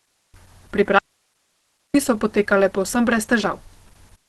Priprave niso potekale povsem brez težav.